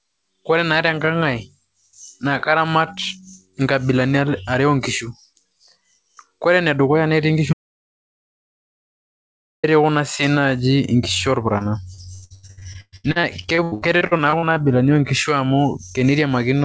Koree naa te nkang' ai naa karamat inkabilani are oo nkishu. Kore ene dukuya netii inkishu netii kuna sii naji inkishu oorpurrana. Naa kereto naa kuna abilani oo nkishu amu tenitiamakino